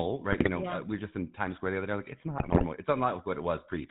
right? You know, yeah. uh, we were just in Times Square the other day. Like, it's not normal. It's unlike like what it was pre